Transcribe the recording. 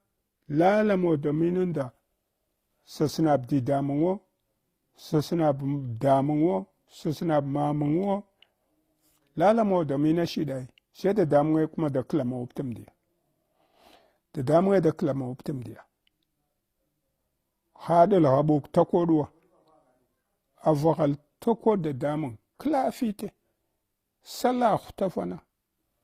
lala mawa da minunda sasnab diɗamunguwo. Sasnabm damungwo, sasnab mamungwo lalamawa da mina shidai sai dadamange kuma dawamawapta mdiya. Dadamange da wamawampta mdiya haɗal ghaɓuk takoɗwo avaghal takoɗ dadamang wafite sallagh hutafar